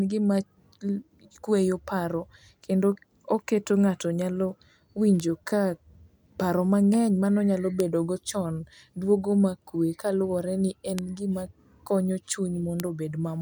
gima kweyo paro kendo oketo ng'ato nyalo winjo ka paro mang'eny manonyalo bedogo chon dwogo makwe kaluwore ni en gimakonyo chuny mondo obed